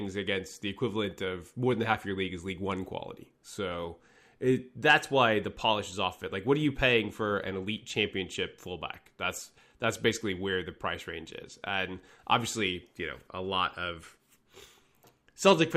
against the equivalent of more than half your league is League One quality. So it, that's why the polish is off it. Like, what are you paying for an elite championship fullback? That's that's basically where the price range is. And obviously, you know, a lot of Celtic